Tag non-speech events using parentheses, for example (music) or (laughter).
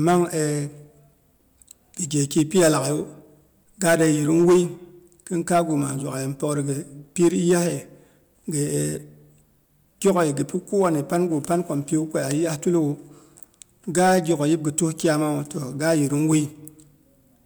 mang (hesitation) pi gheki piya laghaiyu. Gade yinung wui khinkaigu maazwagghaiye, mi poghor ghayi gɨ pɨir yiyahe, gɨ nyok ghe, gɨ pi ko wane gu oanki gɨ piwu koya yɨya tullun wu, ga gyok yip gɨ tuh kyamawu toh, ga yimung wui.